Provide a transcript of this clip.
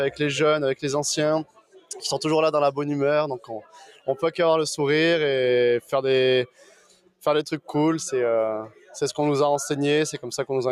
avec les jeunes, avec les anciens, qui sont toujours là dans la bonne humeur, donc on, ne peut qu'avoir le sourire et faire des, faire des trucs cool, c'est ce qu'on nous a enseigné, c'est comme ça qu'on nous a